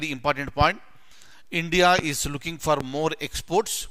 very important point. India is looking for more exports.